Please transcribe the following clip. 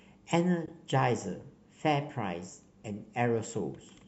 Energizer FairPrice and Aerosoles